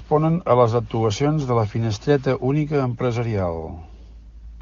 Corresponen a les actuacions de la Finestreta Única Empresarial.